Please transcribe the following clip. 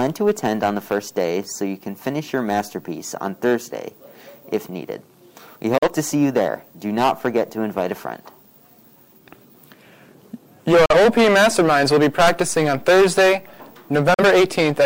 to attend on the first day so you can finish your masterpiece on Thursday if needed. We hope to see you there. Do not forget to invite a friend. Your OP Masterminds will be practicing on Thursday, November 18th